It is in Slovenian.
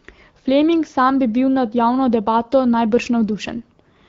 Fleming sam bi bil nad javno debato najbrž navdušen.